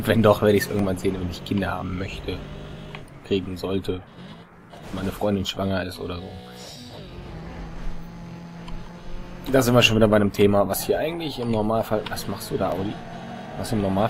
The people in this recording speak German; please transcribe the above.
wenn doch, werde ich es irgendwann sehen, wenn ich Kinder haben möchte. Kriegen sollte. Meine Freundin schwanger ist oder so. Da sind wir schon wieder bei einem Thema, was hier eigentlich im Normalfall... Was machst du da, Audi? Was im Normalfall